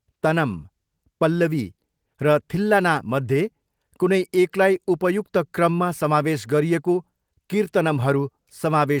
तनम्, पल्लवी र थिल्लानामध्ये कुनै एकलाई उपयुक्त क्रममा समावेश गरिएको कीर्तनम्हरू समावेश